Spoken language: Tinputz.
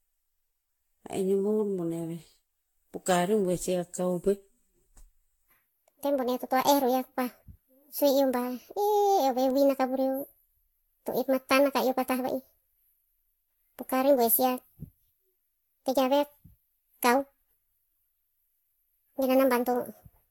enimor bone veh. Poka rebuer si a kao veh. Tem boneh eo to toa eh ro yiah ko pah, sue eo bah, ih, eo ve win aka vureo. To ep matan aka eo pa tah va'ih. Poka rebuer si a, tayiah veh, kao. Gen a naban to